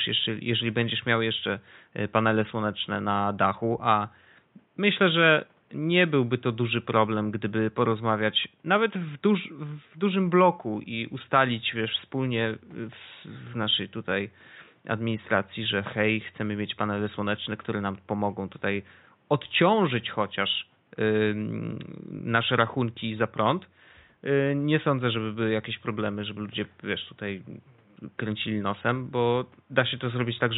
jeżeli będziesz miał jeszcze y, panele słoneczne na dachu, a myślę, że nie byłby to duży problem, gdyby porozmawiać nawet w, duż, w dużym bloku i ustalić, wiesz, wspólnie w, w, naszej tutaj administracji, że hej, chcemy mieć panele słoneczne, które nam pomogą tutaj odciążyć chociaż nasze rachunki za prąd. Y, nie sądzę, żeby były jakieś problemy, żeby ludzie, wiesz, tutaj kręcili nosem, bo da się to zrobić tak,